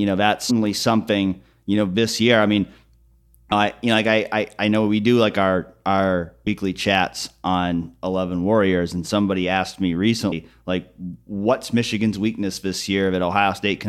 know, that's certainly something, you know, this year. I mean, know, I you know, like I, I I know we do like our our weekly chats on Eleven Warriors, and somebody asked me recently, like, what's Michigan's weakness this year that Ohio State can